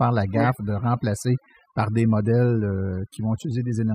faire la gaffe de remplacer par des modèles euh, qui vont utiliser des énergies